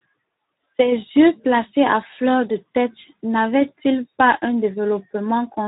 —Ses yeux, placés à fleur de tête, n'avaient-ils pas un développement